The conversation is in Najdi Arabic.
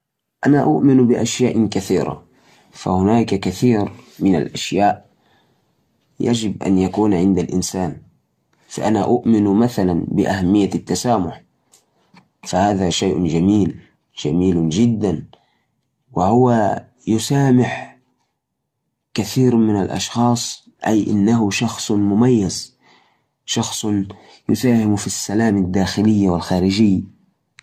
المعتقد المهم بالنسبة لي هو قيمة التسامح. هو من أن التسامح يساعد في بناء علاقات إيجابية ويقلل من النزاعات. إذا تعلمنا نتقبل اختلافات بعضنا، نقدرنعيش بسلام ونحقق التفاهم. أود تعليم الآخرين أهمية التفاهم والإحترام المتبادل. لأن هالشيء يمكن يغير المجتمع نحو الأفضل.